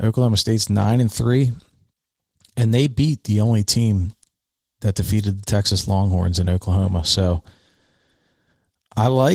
Oklahoma State's nine and three, and they beat the only team that defeated the Texas Longhorns in Oklahoma. So I like